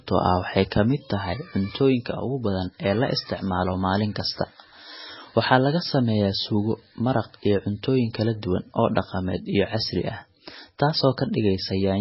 ah waxay ka mid tahay cuntooyinka ugu badan ee la isticmaalo maalin kasta. Waxaa laga sameeyaa suugo, maraq, iyo cuntooyin kala duwan oo dhaqameed iyo casri ah, taasoo ka dhigaysa